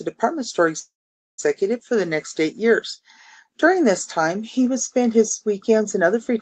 a department store executive for the next eight years. During this time, he would spend his weekends and other free